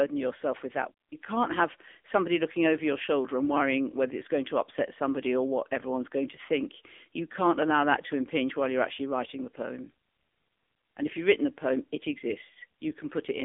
yourself with that you can't have somebody looking over your shoulder and worrying whether it's going to upset somebody or what everyone's going to think. You can't allow that to impinge while you're actually writing the poem. And if you've written the poem, it exists. You can put it in